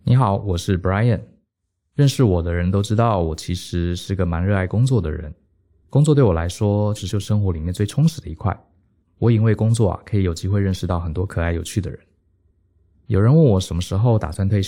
好，我是 Brian。认识我的人都知道，我其实是个蛮热爱工作的人。工作对我来说，就是生活里面最充实的一块。我因为工作啊，可以有机会认识到很多可爱有趣的人。有人问我什么时候打算退